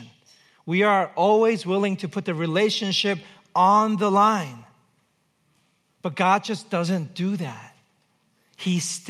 We are always willing to put the relationship on the line. But God just doesn't do that. He sticks